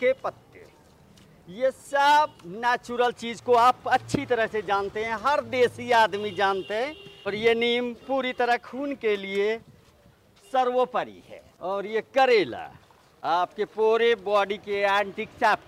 के पत्ते ये सब नेचुरल चीज़ को आप अच्छी तरह से जानते हैं हर देसी आदमी जानते हैं और ये नीम पूरी तरह खून के लिए सर्वोपरि है और ये करेला आपके पूरे बॉडी के एंटीसेप्टिक